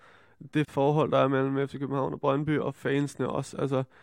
det forhold, der er mellem FC København og Brøndby, og fansene også, altså...